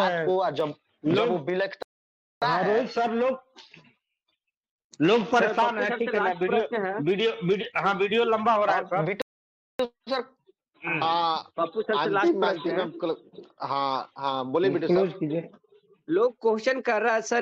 बात को जब जब वो बिलखता है सर लोग लोग परेशान है ठीक है वीडियो वीडियो हाँ वीडियो लंबा हो रहा है सर बिटू सर पप्पू हम्म। सर से लास्ट हाँ हाँ बोले बिटू सर लोग क्वेश्चन कर रहा है सर